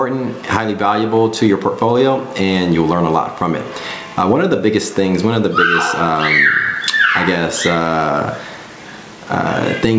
important, highly valuable to your portfolio, and you'll learn a lot from it. Uh, one of the biggest things, one of the biggest um, I guess, uh, uh, things